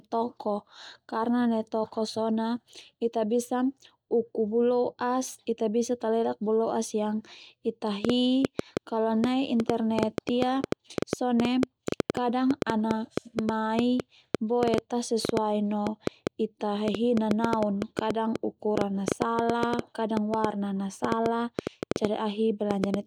toko karna nai tokoh so na Ita bisa uku buloas Ita bisa talelak buloas yang Ita hi, kalo nai internet ia sone kadang ana mai boe ta sesuai no ita hahi nanaun kadang ukuran a salah kadang warna na salah jadi au hi belanja nai